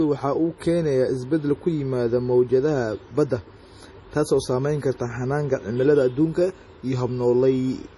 waxa uu keenayaa isbeddel ku yimaadda mawjadaha badda, taas oo saamayn karta hannaanka cimilada adduunka iyo hab-nololeedyada